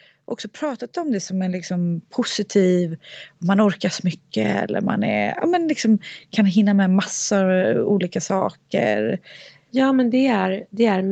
också pratat om det som en liksom positiv, man orkar så mycket eller man är, ja, men liksom, kan hinna med massor av olika saker. Ja men det är, det är